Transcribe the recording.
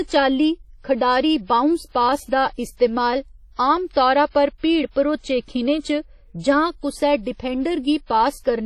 चाल्ली, खडारी bounce pass दा इस्तेमाल आमतौरा पर भीड़ भरोचे खिनें च, जां कुसै डिफेंडर गी पास करने